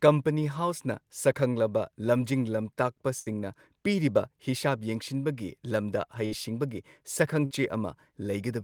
Company ꯍꯥꯎ꯭ꯁꯅ ꯁꯛꯈꯪꯂꯕ ꯂꯝꯖꯤꯡ ꯂꯝꯇꯥꯛꯄꯁꯤꯡꯅ ꯄꯤꯔꯕ ꯍꯤꯁꯥꯕ ꯌꯦꯡꯁꯤꯟꯕꯒꯤ ꯂꯝꯗ ꯍꯩꯁꯤꯡꯕꯒꯤ ꯁꯛꯈꯪꯆꯦ ꯑꯃꯥ ꯂꯩꯒꯗꯕꯅꯤ꯫